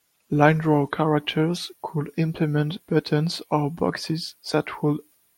Line-draw characters could implement buttons or boxes that would